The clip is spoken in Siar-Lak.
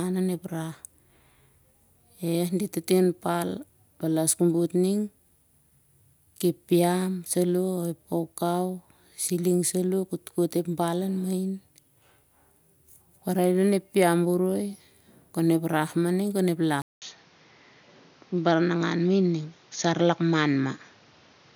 on ep rah. Wot kating an pal, palas kobot ning pit piam saloh oh ep kaukau. Siling saloh kotkot ep bal rah mah ining kon ep las baranangan man ining, sar lakman mah.